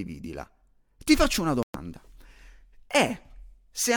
condividila. Ti faccio una domanda. È se